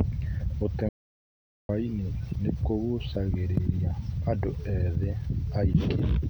Gũteng'era hwainĩ nĩ kũguucagĩrĩria andũ ethĩ aingĩ.